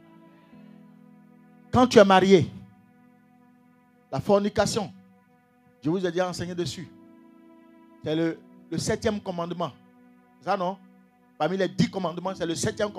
Quand tu es marié, la fornication. Je vous ai déjà enseigné dessus. C'est le, septième commandement. Ça, non Parmi les dix commandements, c'est le septième